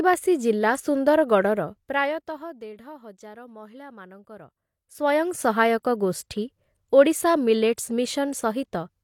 ଆଦିବାସୀ ଜିଲ୍ଲା ସୁନ୍ଦରଗଡ଼ର ପ୍ରାୟତଃ ଦେଢ଼ହଜାର ମହିଳାମାନଙ୍କର ସ୍ୱୟଂ ସହାୟକ ଗୋଷ୍ଠୀ, ଓଡ଼ିଶା ମିଲେଟ୍ସ ମିଶନ୍ ସହିତ